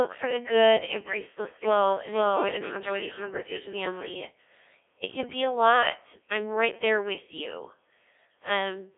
look for the good, embrace the slow, and enjoy the conversations with your family. It can be a lot. I'm right there with you. Um,